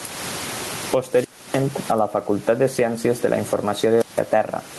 a la facultat de Ciències de la Informació Bellaterra,